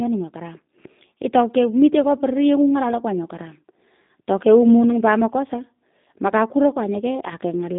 nyoni nyo karam. I takemitenyi nyo pororyenyu ang’alanakwa nyo karam. tokeun pat monuny makosa, akurokwa nye kei akeng’alan.